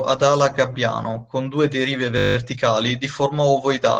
ad ala a gabbiano con due derive verticali di forma ovoidale.